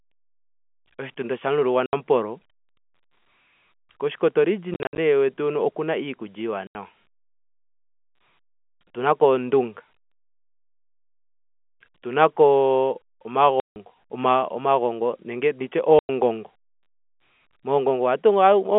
oshitunda shamululu gwa namupolo. Koshikoto region shetu nee yetu huno okuna iikulya iiwanawa. Otunako oondunga. otunako omagongo. oma- omagongo nenge nditye oongongo. Moongongo ohamu tongo